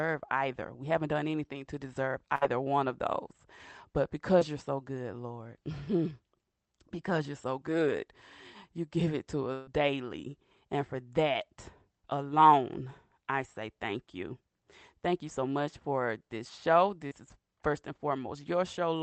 either. We haven't done anything to deserve either one of those, but because you're so good, Lord, because you're so good, you give it to us daily, and for that alone, I say thank you thank you so much for this show. This is first and foremost your show,